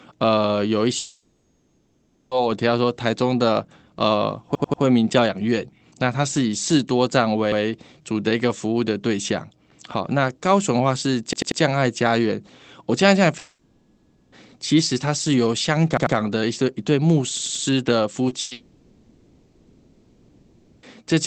呃有一说我提到说台中的呃惠民教养院，那它是以失多站为主的一个服务的对象。好，那高雄的话是降爱家园，我降爱家园非其实它是由香港的一些一对牧师的夫妻这